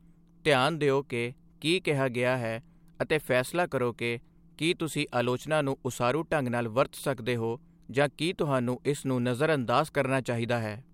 ਧਿਆਨ ਦਿਓ ਕਿ ਕੀ ਕਿਹਾ ਗਿਆ ਹੈ ਅਤੇ ਫ਼ੈਸਲਾ ਕਰੋ ਕਿ ਕੀ ਤੁਸੀਂ ਆਲੋਚਨਾ ਨੂੰ ਉਸਾਰੂ ਢੰਗ ਨਾਲ ਵਰਤ ਸਕਦੇ ਹੋ ਜਾਂ ਕੀ ਤੁਹਾਨੂੰ ਇਸ ਨੂੰ ਨਜ਼ਰਅੰਦਾਜ਼ ਕਰਨਾ ਚਾਹੀਦਾ ਹੈ।